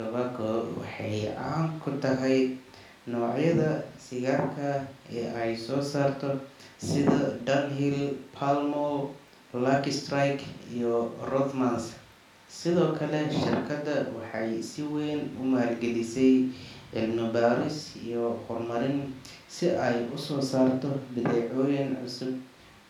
Tobacco waxay caan ku tahay noocyada sigaarka ee ay soo saarto sida Dunhill, Pall Mall, Lucky Strike iyo Rothmans. Sidoo kale, shirkaddu waxay si weyn u maalgelisaa cilmi-baaris iyo horumarin si ay u soo saarto badeecooyin cusub